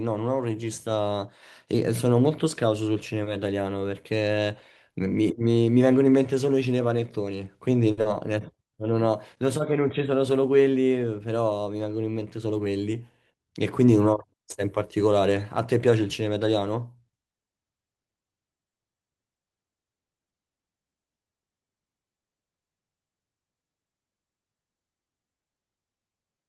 no, non ho un regista, e sono molto scarso sul cinema italiano perché mi, mi- mi vengono in mente solo i cinepanettoni, quindi no, ne- non ho- lo so che non ci sono solo quelli, però mi vengono in mente solo quelli e quindi non ho un regista in particolare. A te piace il cinema italiano?